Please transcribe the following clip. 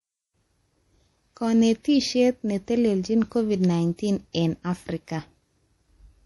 Kanetishet netelechin Covid-19 eng Afrika